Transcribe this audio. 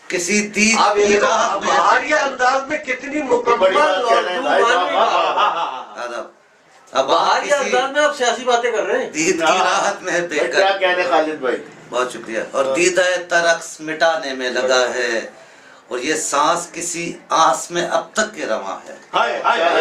किसी दीद आप ये अंदाज में कितनी मुकम्मल अब अंदाज में आप सियासी बातें कर रहे हैं दीद की हाँ। राहत में है क्या कहने खालिद भाई बहुत शुक्रिया और हाँ। दीदा तरक्स मिटाने में लगा है और ये सांस किसी आस में अब तक के रवा है हाय हाय